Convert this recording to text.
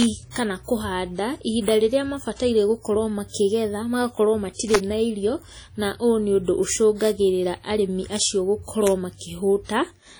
kana kũhanda ihinda rĩrĩa mabatiĩ gũkorwo makĩgetha, magakorwo matirĩ na irio, na ũũ nĩ ũndũ ũcũngagĩrĩra arĩmi acio gũkorwo makĩhũta,